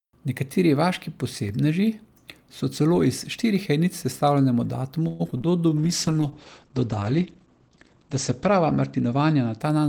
Nekateri vaški posebneži so celo iz štirih enic sestavljenemu datumu hudo domiselno dodali, da se prava martinovanja na ta dan